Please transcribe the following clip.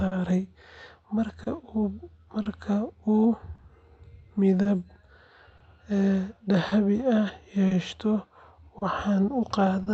saaray. Marka uu midab dahabi ah yeesho, waxaan u qaataa